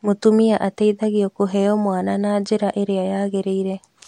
Mũtumia ateithagio kũheo mwana na njĩra ĩrĩa yagĩrĩire